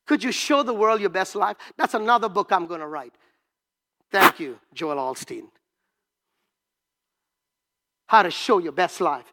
Could you show the world your best life? That's another book I'm going to write. Thank you, Joel Osteen. How to show your best life.